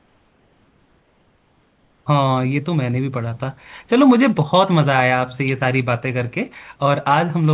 हाँ ये तो मैंने भी पढ़ा था चलो मुझे बहुत मजा आया आपसे ये सारी बातें करके और आज हम